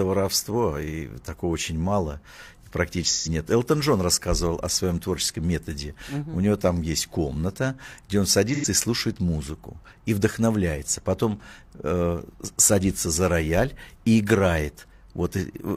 воровство, и такого очень мало практически нет. Элтон Джон рассказывал о своем творческом методе. Угу. У него там есть комната, где он садится и слушает музыку и вдохновляется. Потом э, садится за рояль и играет. Вот из